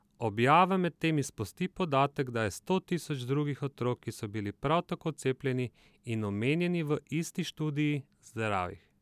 Objava medtem izpusti podatek, da je sto tisoč drugih otrok, ki so bili prav tako cepljeni in omenjeni v isti študiji, zdravih.